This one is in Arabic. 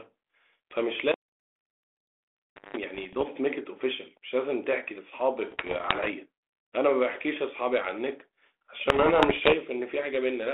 فمش يعني دونت ميك ات اوفيشال مش لازم تحكي لاصحابك عليا انا ما بحكيش لاصحابي عنك عشان انا مش شايف ان في حاجة بينا لا